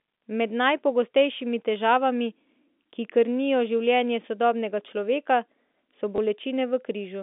Med najpogostejšimi težavami, ki krnijo življenje sodobnega človeka, so bolečine v križu.